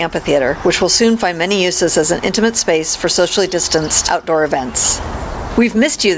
Amphitheater, which will soon find many uses as an intimate space for socially distanced outdoor events. We've missed you